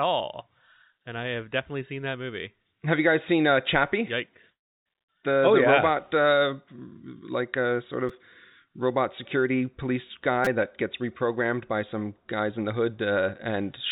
all and I have definitely seen that movie. Have you guys seen uh, Chappie? Yikes! The, oh, the yeah. robot, uh, like a uh, sort of robot security police guy that gets reprogrammed by some guys in the hood, uh, and she's